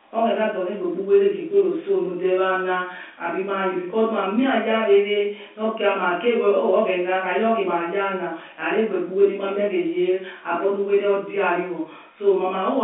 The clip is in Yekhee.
oghena zole gbegbu wele reso le' ala abi maye because ma huaya wewe oghena akha yo yima yala asuhuwele derawo